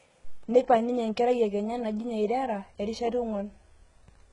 Neipa ninye enkerai ekenya naji Nyaireira erishata eong'wan